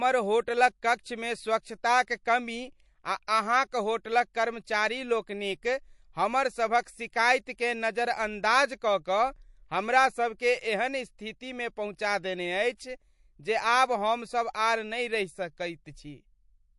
हमर होटलक कक्षमे स्वच्छताक कमी आ अहाँक होटलक कर्मचारीलोकनिक हमरसभक शिकायतकेँ नजरअंदाज कऽ कऽ हमरा सभकेँ एहन स्थितिमे पहुँचा देने अछि जे आब हमसभ आर नहि रहि सकैत छी।